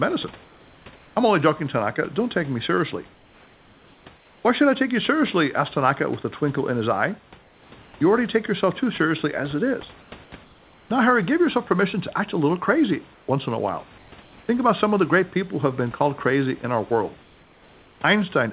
medicine. I'm only joking, Tanaka. Don't take me seriously. Why should I take you seriously? asked Tanaka with a twinkle in his eye. You already take yourself too seriously as it is. Now, Harry, give yourself permission to act a little crazy once in a while. Think about some of the great people who have been called crazy in our world. Einstein,